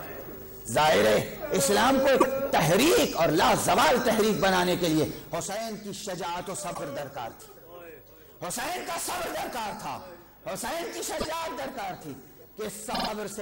जाहिर है इस्लाम को तहरीक और लाजवाल तहरीक बनाने के लिए हुसैन की शजात और सब्र दरकार थी हुसैन का सब्र दरकार था हुसैन की शजात दरकार थी कि सब्र